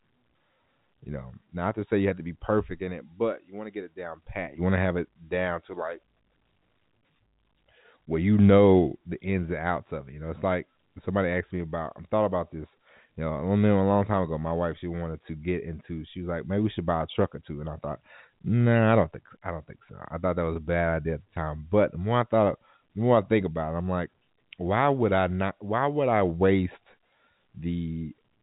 you know, not to say you have to be perfect in it, but you want to get it down pat. You want to have it down to like where you know the ins and outs of it. You know, it's like somebody asked me about i thought about this, you know, a long time ago, my wife, she wanted to get into, she was like, maybe we should buy a truck or two. And I thought, nah, I don't think I don't think so. I thought that was a bad idea at the time. But the more I thought the more I think about it, I'm like, why would I not why would I waste the